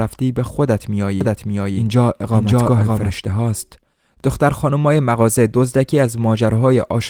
رفتی به خودت میایی اینجا اقامتگاه فرشته هاست دختر خانمای مغازه دزدکی از ماجراهای